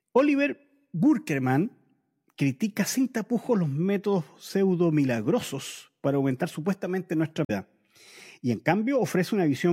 Oliver Burkerman critica sin tapujos los métodos pseudo milagrosos para aumentar supuestamente nuestra Y en cambio ofrece una visión